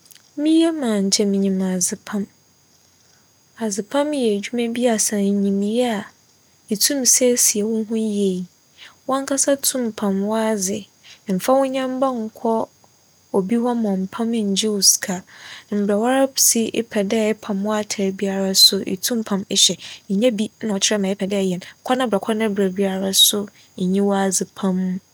Me yamu a nkyɛ minyim adzepam. Adzepam yɛ edwuma bi a sɛ inyim yɛ a itum siesie wo ho yie. Wankasa tum pam wadze, emmfa wo nyamba nnkͻ obi hͻ ma ͻmmpam nngye wo sika, mbrɛ woara si epɛ dɛ epam w'atar biara so itum pam hyɛ, nnyɛ bi na ͻkyerɛ ma epɛ dɛ eyɛ. kͻ na bra kͻ na bra biara so innyi ͻadzepam mu.